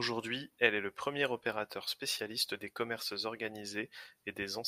Aujourd’hui, elle est le premier opérateur spécialiste des commerces organisés et des